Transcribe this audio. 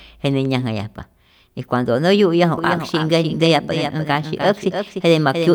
jenä nyajnhayajpa y cuando nä yu'yaju a'ksyi nken nkeyajpa't äj nkasyi äksi jete ma